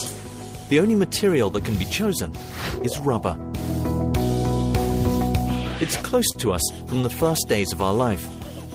the only material that can be chosen is rubber. It's close to us from the first days of our life,